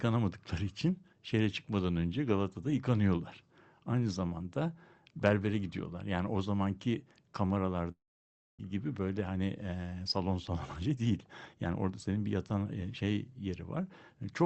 yıkanamadıkları için şehre çıkmadan önce Galata'da yıkanıyorlar. Aynı zamanda berbere gidiyorlar. Yani o zamanki kameralarda gibi böyle hani e, salon salon şey değil. Yani orada senin bir yatan e, şey yeri var. Yani